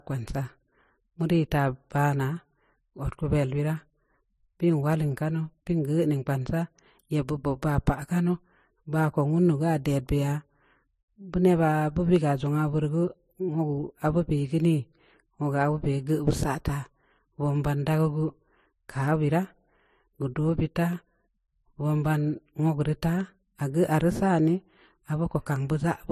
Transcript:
kpansaa, mu rii taa baa naa, odkuvel beuraa, bin allin kanu, bingeuning kpansaa. yeb beud bob ba pah kanu, bah ko wundu gu aah ded beu yaa, bu nebaa bu viga zong aah beu rii gu, wogu abube geu nii? Wogu abube geu beu saa taa, vom badn dageu gu, kah beu raa, geu doh beud taa, vom badn wogu rii taa, aah geu aah rii san dii, abu ko kang bu zaa bu